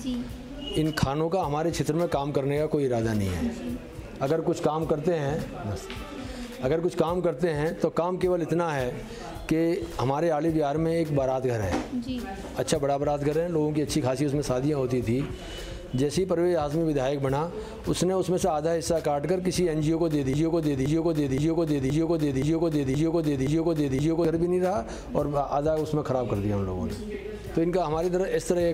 जी इन खानों का हमारे क्षेत्र में काम करने का कोई इरादा नहीं है अगर कुछ काम करते हैं अगर कुछ काम करते हैं तो काम केवल इतना है कि हमारे आली बिहार में एक बारात घर है जी। अच्छा बड़ा बारात घर है लोगों की अच्छी खासी उसमें शादियाँ होती थी जैसे ही परवेज आजमी विधायक बना उसने उसमें से आधा हिस्सा काट कर किसी एन को दे दिया घर भी नहीं रहा और आधा उसमें ख़राब कर दिया उन लोगों ने तो इनका हमारी तरह इस तरह ये